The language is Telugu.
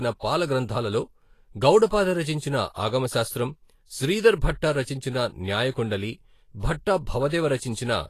పాల గ్రంథాలలో గౌడపాద రచించిన ఆగమ శాస్త్రం, శ్రీధర్ భట్ట రచించిన న్యాయ కుండలి, భట్ట భవదేవ రచించిన